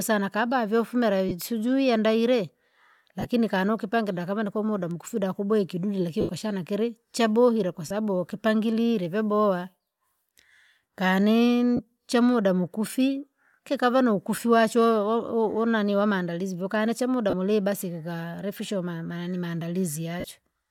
sana kaba vufumela sijui andairee, lakini kano kupange daka vantu ku muda mfuda mubweke kidulile cha buvile kwasababu kipangilile ve boha. Cha muda mkufi keka vanu kufuacho unani wa maandalizi vukaniche muda mlee basi vafisho maandalizi yacho.